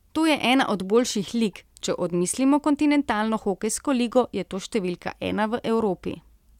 To je ena od boljših lig, če odmislimo Kontinentalno hokejsko ligo, je to številka ena v Evropi.